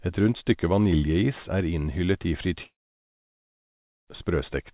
Et rundt stykke vaniljeis er innhyllet i frityrdeig sprøstekt.